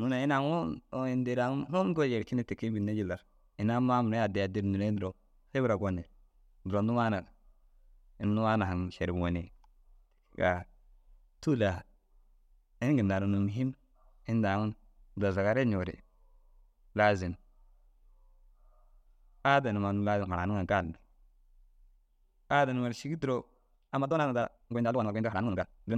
Nuŋu na ini aŋuu nuu na ini bêri aŋ hun goji yercine ti kege bênne jilla ru ini amma mire addi addii ru neere i duro hêbira goneere duro nuwaa na ina nuwaa na duro haŋu šerum gonii. Tûl a ini ginna ru unnu muhim inda aŋ dazagare ncoore laazim aade numa unnu laazim hananiŋa gali. Aada numa ru sîgi duro amma doona ara hundaa goyindigaa luga numa ru goyindigaa haraniŋo nuŋu gali. Duro